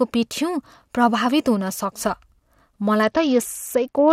पिठ्युँ प्रभावित हुनसक्छ। मलाई त यसैको